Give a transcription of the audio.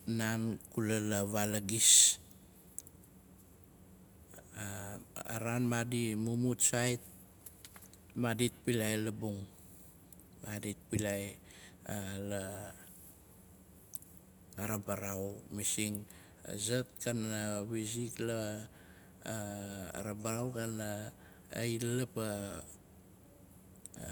Naan kula la vaal agis. A raan maadi mumut sait, madit pilai labung. Madit pilaila rabarau, masing, azakkana wiik la rabarau, xana ilap a